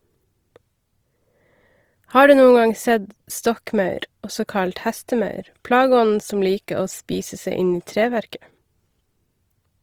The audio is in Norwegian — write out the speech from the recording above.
Har du noen gang sett stokkmaur, også kalt hestemaur, plageånden som liker å spise seg inn i treverket?